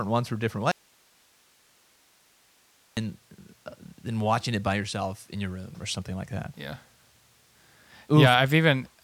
ones for different ways, than uh, than watching it by yourself in your room or something like that. Yeah. Oof. Yeah, I've even